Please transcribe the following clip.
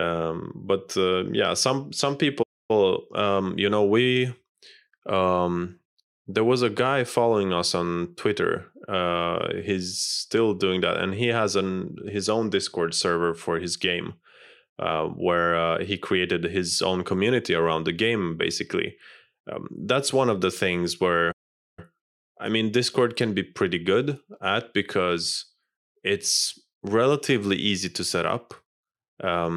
um but uh, yeah some some people um you know we um there was a guy following us on Twitter. Uh, he's still doing that, and he has an his own Discord server for his game, uh, where uh, he created his own community around the game. Basically, um, that's one of the things where, I mean, Discord can be pretty good at because it's relatively easy to set up. Um,